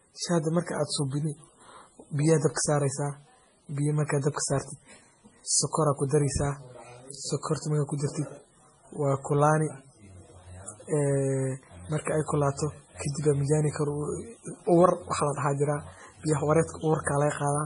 badiyaha kadib biya ayaa dabka sareysa sokor ayaa ku dareysa waad ku rideysa kadib waad cuneysa sida loo isticmaalo cunooyinka ufican tahay wadnaha iyo kansarka